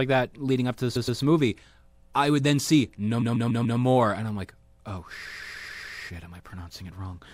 like that leading up to this movie, I would then see Namor, and I'm like, oh shit, am I pronouncing it wrong?